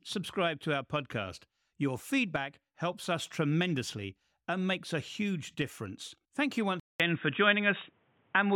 subscribe to our podcast. Your feedback helps us tremendously and makes a huge difference. Thank you once again for joining us, and we'll